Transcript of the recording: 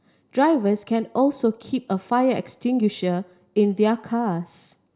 drivers can also keep a fire extinguisher in their cars